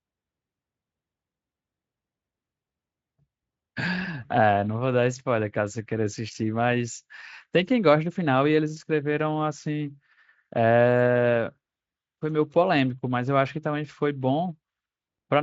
É, não vou dar spoiler caso você queira assistir, mas tem quem gosta do final e eles escreveram assim. é, Foi meio polêmico, mas eu acho que também foi bom para